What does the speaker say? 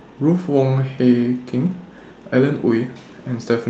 Ruth Wong Hie King Alan Oei and Stephanie